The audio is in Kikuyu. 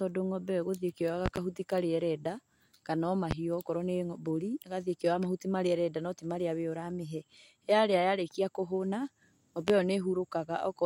tondũ ng'ombe ĩyo ĩgũthiĩ ĩkĩoyaga kahuti karĩa ĩrenda, kana o mahiũ akorwo no mbũri, ĩgathiĩ ĩkĩoyaga mahuti marĩa ĩrenda no ti marĩa we ũramĩhe. Yarĩ yarĩkia kũhũna, ng'ombe ĩyo nĩĩhurũkaga, akorwo